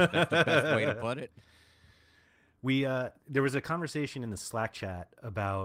the best way to put it. We uh, there was a conversation in the Slack chat about